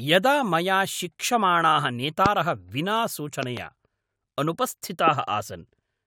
यदा मया शिक्षमाणाः नेतारः विना सूचनया अनुपस्थिताः आसन्,